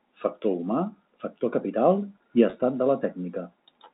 factor humà, factor capital i estat de la tècnica.